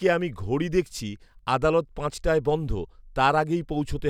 আমি ঘড়ি দেখছি, আদালত পাঁচটায় বন্ধ, তার আগেই পৌঁছতে